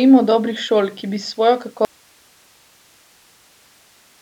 bojimo dobrih šol, ki bi s svojo kakovostjo